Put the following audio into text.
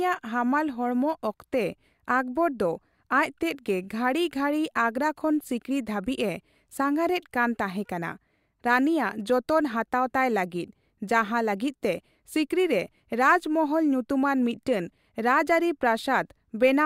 ᱦᱟᱢᱟᱞ ᱦᱚᱲᱢᱚᱠ ᱚᱠᱛᱮ ᱟᱠᱵᱚᱨ ᱫᱚ ᱟᱡᱛᱮᱛ ᱜᱮ ᱜᱷᱟᱹᱲᱤ ᱜᱷᱟᱹᱲᱤ ᱟᱸᱜᱽᱨᱟ ᱠᱷᱚᱱ ᱥᱤᱠᱨᱤ ᱫᱷᱟᱹᱵᱤᱪᱼᱮ ᱥᱟᱸᱜᱷᱟᱨᱮᱛ ᱠᱟᱱ ᱛᱟᱦᱮᱠᱟᱱᱟ ᱨᱟᱹᱱᱤᱭᱟᱜ ᱡᱚᱛᱚᱱ ᱦᱟᱛᱟᱣ ᱛᱟᱭ ᱞᱟᱹᱜᱤᱛ, ᱡᱟᱦᱟ ᱞᱟᱹᱜᱤᱛ ᱛᱮ ᱥᱤᱠᱨᱤ ᱨᱮ ᱨᱟᱡ ᱢᱚᱦᱚᱞ ᱧᱩᱛᱩᱢᱟᱱ ᱢᱤᱴᱴᱮᱱ ᱨᱟᱡᱟᱹᱨᱤ ᱯᱨᱟᱥᱟᱫ ᱵᱮᱱᱟᱣ